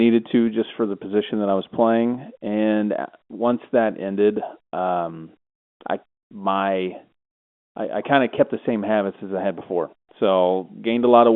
needed to just for the position that I was playing. And uh, once that ended, um, I my I, I kind of kept the same habits as I had before. So gained a lot of